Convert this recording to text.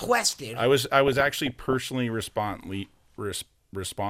requested. I was I was actually personally Lee, res, responsible